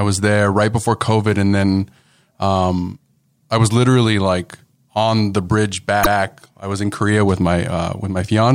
was there right before COVID, and then um, I was literally like on the bridge back. I was in Korea with my uh, with my fiance,